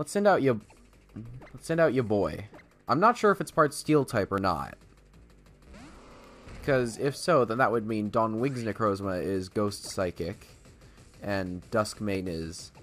let's send out Yab Let's send out your boy. I'm not sure if it's part steel type or not. Because if so, then that would mean Dawn Wings Necrozma is Ghost Psychic, and Duskmane is